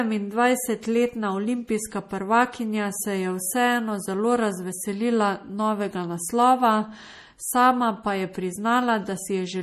Sedemindvajsetletna olimpijska prvakinja se je vseeno zelo razveselila novega naslova, sama pa je priznala, da si je